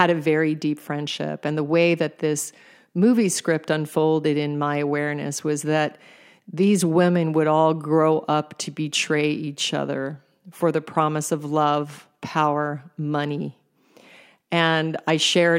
a very deep friendship. And the way that this movie script unfolded in my awareness was that these women would all grow up to betray each other for the promise of love, power, money. And I shared